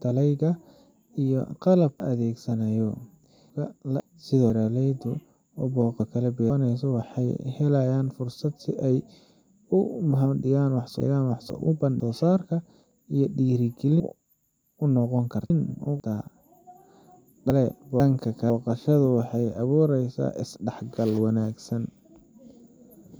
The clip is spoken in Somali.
dalagyada, iyo qalabka la adeegsanayo. Sidoo kale, beeraleyda la booqanayo waxay helayaan fursad ay ku soo bandhigaan wax soo saarkooda, taas oo dhiirrigelin u noqon karta. Dhanka kale, booqashadani waxay abuureysaa is dhexgal wanagsan.